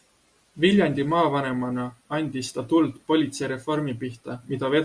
Viljandi maavanemana andis ta tuld politseireformi pihta, mida